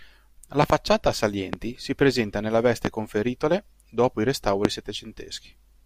La facciata a salienti si presenta nella veste conferitole dopo i restauri settecenteschi.